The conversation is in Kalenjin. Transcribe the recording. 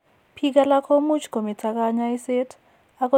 Biik alak ko much ko meto kaany'ayseet, akot